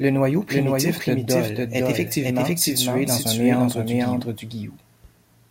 Le noyau primitif de Dol est effectivement situé dans un méandre du Guioult.